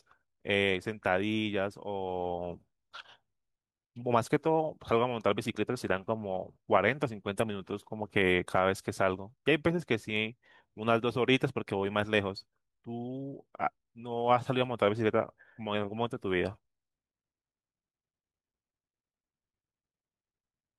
eh, sentadillas o, o más que todo, salgo a montar bicicleta, serán como 40, 50 minutos como que cada vez que salgo. Y hay veces que sí, unas dos horitas porque voy más lejos. ¿Tú ah, no has salido a montar bicicleta como en algún momento de tu vida?